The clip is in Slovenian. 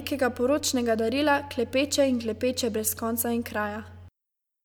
nekega poročnega darila, klepeče in klepeče brez konca in kraja.